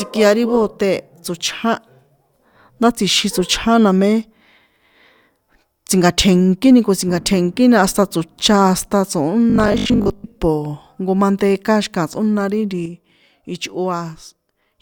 tsikia ri bote tsochján, ndá tsjixin tsochján namé, tsi̱nka̱tje̱nkí ko tsi̱nka̱tje̱nkíni hasta tso̱cha hasta tsꞌóna íxin nko tipo nko manteca xika tsꞌóna ri ichꞌo,